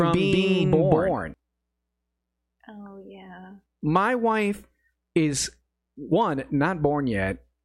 from being born. Oh, yeah. My wife is one, not born yet,